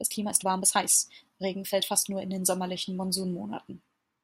Das Klima ist warm bis heiß; Regen fällt fast nur in den sommerlichen Monsunmonaten.